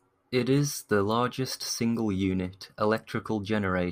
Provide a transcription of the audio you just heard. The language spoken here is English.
It is the largest single-unit electrical generator